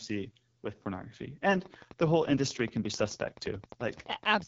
see with pornography. And the whole industry can be suspect too. Like